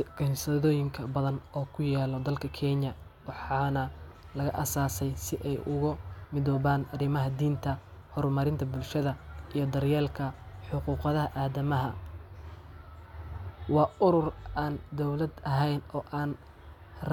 kaniisiyado badan oo ku yaalla dalka Kenya, waxaana la aasaasay si ay ugu midoobaan arrimaha diinta, horumarinta bulshada, iyo daryeelka xuquuqda aadanaha. NCCK waa urur aan dawli ahayn oo aan